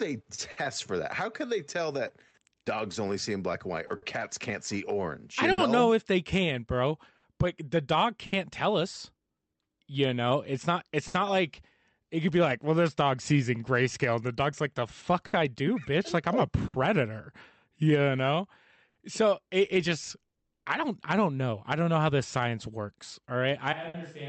they test for that how can they tell that dogs only see in black and white or cats can't see orange i don't know? know if they can bro but the dog can't tell us you know it's not it's not like it could be like well this dog sees in grayscale and the dog's like the fuck i do bitch like i'm a predator you know so it, it just I don't I don't know. I don't know how this science works. All right. I understand people